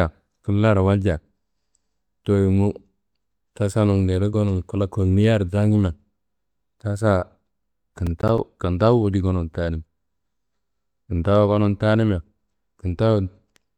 ngillaro walja towo yumu tasanum ngede gonum kla konniyaro daangimia, tasa kindawu kindawu woli gonum tanimi. Kindawu gonum tanimia, kindawu